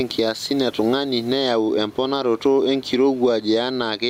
nkiaisn e tungani neyau emponaroto enkirowuaj yaanaake